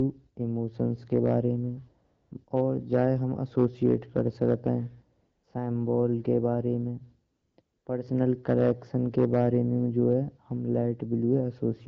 इमोशंस के बारे में और जाए हम एसोसिएट कर सकते हैं। सिंबल के बारे में पर्सनल करेक्शन के बारे में जो है हम लाइट ब्लूये एसोसिएट